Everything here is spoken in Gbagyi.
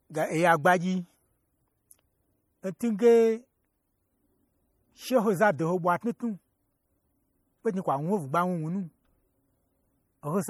ga yi agbagyi, ntunge, she ho zadoho ɓwa tnutnu, kpe knyi kwa wnu ho bwugba wnu wnu nu, oho